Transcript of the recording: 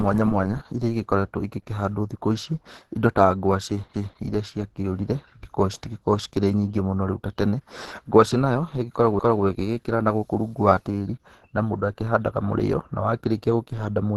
mwanya mwanya irĩa igĩkoretwo igĩkĩhandwo thikũ ici indo ta ngwacĩ irĩa ciakĩũrire ngwacĩ citikĩkoragwo ciĩ nyingĩ mũno rĩu ta tene, ngwacĩ nayo ĩgĩkoragwo ĩgĩgĩkĩra nagũkũ rungu wa tĩri na mũndũ akĩhandaga mũrĩo na wakĩrĩkia kũhanda